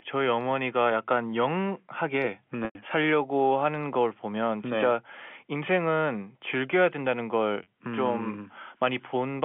저희 어머니가 약간 영하게 네. 살려고 하는 걸 보면 진짜 네. 인생은 즐겨야 된다는 걸좀 음. 많이 본받은